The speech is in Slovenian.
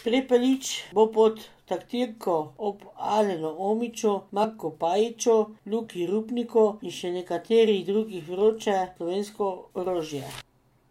Prepelič bo pod taktirko ob Alenu Omiću, Marku Pajiću, Luki Rupniku in še nekaterih drugih vroče slovensko orožje.